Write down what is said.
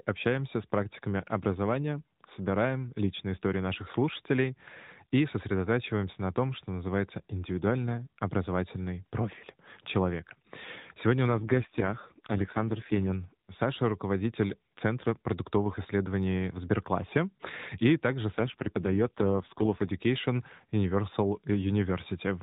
общаемся с практиками образования, собираем личные истории наших слушателей и сосредотачиваемся на том, что называется индивидуальный образовательный профиль человека. Сегодня у нас в гостях Александр Фенин, Саша — руководитель Центра продуктовых исследований в Сберклассе. И также Саша преподает э, в School of Education Universal э, University в